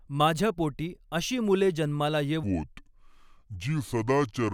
माझ्या पोटी अशी मुले जन्माला येवोत, जी सदाचरणाच्या